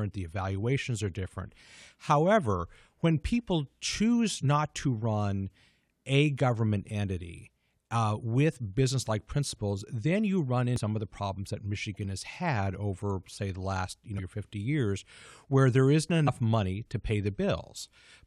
the evaluations are different. However, when people choose not to run a government entity, uh, with business like principles, then you run into some of the problems that Michigan has had over, say, the last you know or 50 years, where there isn't enough money to pay the bills.